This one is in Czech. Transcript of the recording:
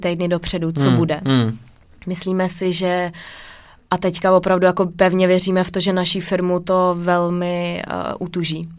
týdny dopředu, co mm, bude. Mm. Myslíme si, že uh, a teďka opravdu jako pevně věříme v to, že naší firmu to velmi uh, utuží.